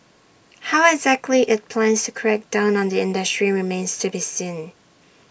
how exactly IT plans to crack down on the industry remains to be seen